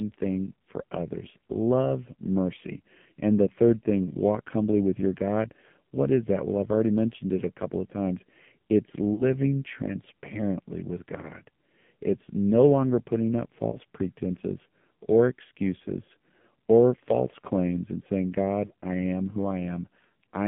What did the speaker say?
thing for others. Love mercy. And the third thing, walk humbly with your God. What is that? Well, I've already mentioned it a couple of times. It's living transparently with God. It's no longer putting up false pretenses or excuses or false claims and saying, God, I am who I am. I